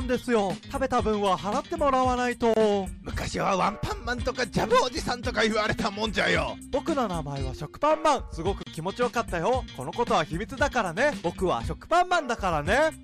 んですよ食べた分は払ってもらわないと昔はワンパンンマンとかジャブおじさんとか言われたもんじゃよ僕の名前は食パンマンすごく気持ちよかったよこのことは秘密だからね僕は食パンマンだからね